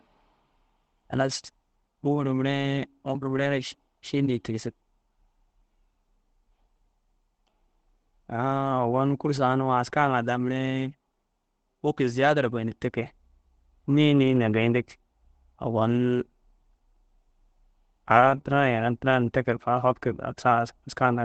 Halas ŋûfuru mire ŋûfuru mire re ši dîi tigisig. Aan ogon kûrsu askaa ŋa da mire da wôkir ziyaada goyindig te ke. Niĩ niĩ na gêyindig. Ogon aga tira ye aga tira ye te keru fokindu askaa nda